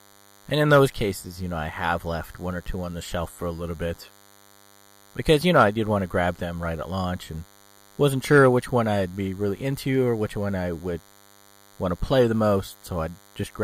And in those cases, you know, I have left one or two on the shelf for a little bit because, you know, I did want to grab them right at launch and wasn't sure which one I'd be really into or which one I would want to play the most, so I just